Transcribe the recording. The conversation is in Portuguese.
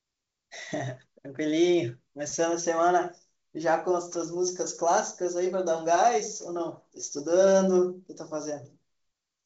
Tranquilinho? Começando a semana já com as tuas músicas clássicas aí pra dar um gás ou não? Estudando? O que tá fazendo?